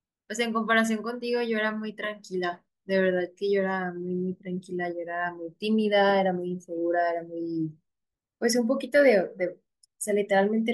O sea, en comparación contigo, yo era muy tranquila. De verdad que yo era muy, muy tranquila. Yo era muy tímida, era muy insegura, era muy, pues un poquito de, de- o sea, literalmente